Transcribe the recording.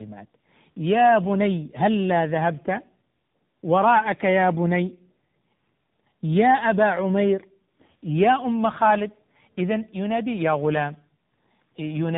كلمات يا بني هلا هل ذهبت وراءك يا بني يا أبا عمير يا أم خالد إذا ينادي يا غلام